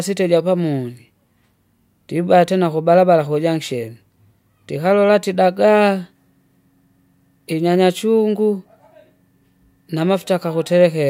sasita ijapamunyi, ndibatena kubalabala kujanksheni, ndikalola tidagaa, inyanyachungu, namafuta kakuterekera,